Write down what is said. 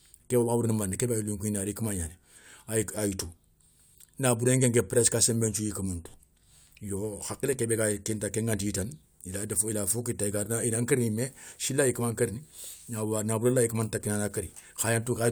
ke nkha wouréni mané ké bé yiloun kinéye nkama gnani, a ya tou. Nabouren nkénké a senbe presque ayi kamantou. Yo hakhilé kébé gayi kenta kénganti tane, i da fo kita ina nkéri yimé, si layi nkama nkérini, nabouré layi kaman takini a na kéri, khayatou